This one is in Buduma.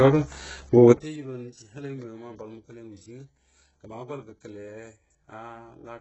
wore, ngu gete juru nah nay mu ya mammbal mrkele ngucien gwa gəma gual gvkvle a